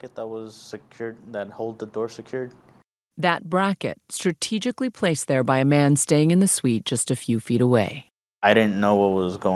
that was secured, that hold the door secured. That bracket, strategically placed there by a man staying in the suite just a few feet away. I didn't know what was going